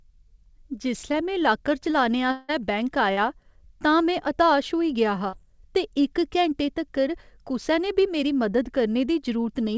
जिसलै में लाकर चलाने बैंक आया तां में हताश होई गेआ हा ते इक घैंटे तक्कर कुसै ने बी मेरी मदद करने दी जरूरत नेईं